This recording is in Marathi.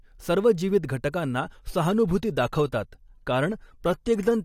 सर्व जीवित घटकांना सहानुभूती दाखवतात कारण प्रत्येकजण